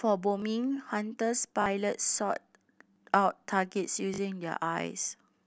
for bombing Hunter's pilots sought out targets using their eyes